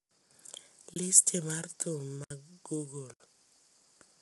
listi mar thum mag google